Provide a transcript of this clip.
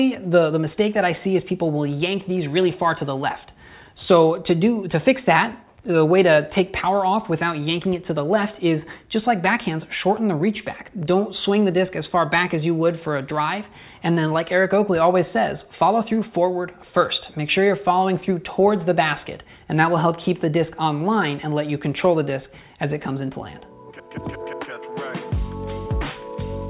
the, the mistake that I see is people will yank these really far to the left. So to do to fix that, the way to take power off without yanking it to the left is, just like backhands, shorten the reach back. Don't swing the disc as far back as you would for a drive. And then, like Eric Oakley always says, follow through forward first. Make sure you're following through towards the basket, and that will help keep the disc on line and let you control the disc as it comes into land.